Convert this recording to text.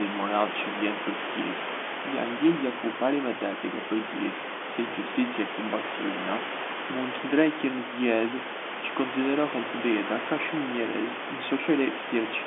moral çë vlen për të gjithë, jan gjendja ku parimet etike për ghjith, si justicia e kumbasjuna, mund të ndreqënj zgjedhje çë konsiderohen të drejta ka shumë njerëz në shoçëri të jetër